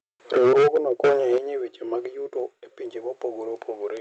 Riwruogno konyo ahinya e weche mag yuto e pinje mopogore opogore.